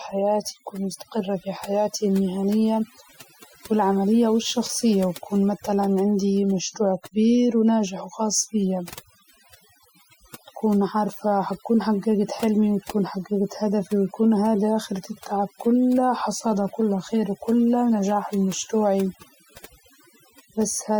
حياتي سواء في شغلي، أو حياتي الشخصية، وكنت وصلت ل